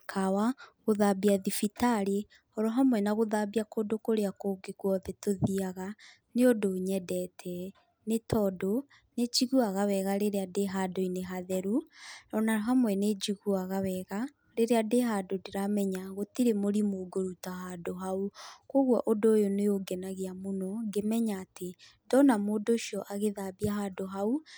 mĩkawa, gũthambia thibitarĩ o hamwe na gũthambia kũndũ kũrĩa kũngĩ guothe tũthiaga, nĩ ũndũ nyendete. Nĩ tondũ, nĩ njiguaga wega rĩrĩa ndĩ handũ-inĩ hatheru ona hamwe nĩ njiguaga wega rĩrĩá ndĩ handũ ndĩramenya gũtirĩ mũrimũ ngũruta handũ hau. Koguo ũndũ ũyũ nĩ ũngenagia mũno ngĩmenya atĩ ndona mũndũ ũcio agĩthambia handũ hau,